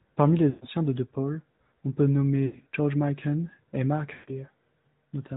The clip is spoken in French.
Parmi les anciens de DePaul, on peut nommer George Mikan et Mark Aguirre, notamment.